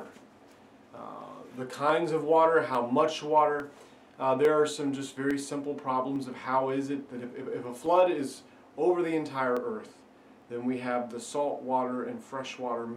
uh, the kinds of water, how much water. Uh, there are some just very simple problems of how is it that if, if a flood is over the entire earth, then we have the salt water and fresh water